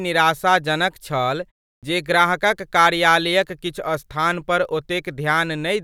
निराशाजनक छल जे ग्राहकक कार्यालयक किछु स्थान पर ओतेक ध्यान नहि